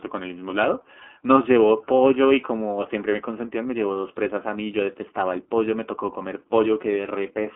tocó en el mismo lado, nos llevó pollo y como siempre me consentían, me llevó dos presas a mí, yo detestaba el pollo, me tocó comer pollo, quedé re